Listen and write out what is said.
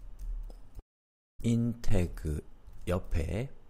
in 태그 옆에